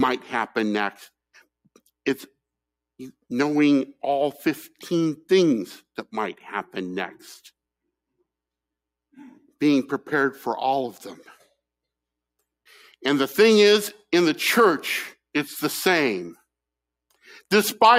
might happen next. It's knowing all 15 things that might happen next being prepared for all of them. And the thing is, in the church, it's the same. This Bible